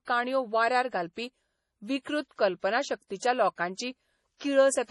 काणयो वाऱ्यार घालपी विकृत कल्पनाशक्तीच्या लोकांची किळस येता